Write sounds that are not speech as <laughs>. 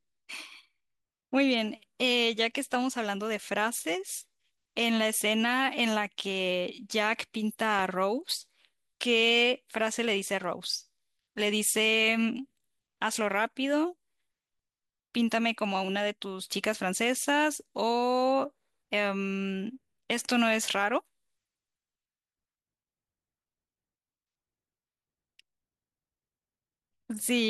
<laughs> Muy bien, eh, ya que estamos hablando de frases, en la escena en la que Jack pinta a Rose, ¿qué frase le dice Rose? Le dice, mm, hazlo rápido. píntame como a una de tus chicas francesas o em, esto no es raro.